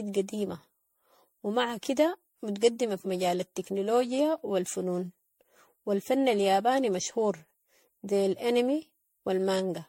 قديمة ومع كدة متقدمة في مجال التكنولوجيا والفنون و الفن الياباني مشهور زي الأنمي والمانقا